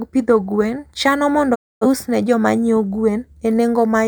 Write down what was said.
pidho gwen chano mondo gius ne jo ma ng'iewo gwen enengo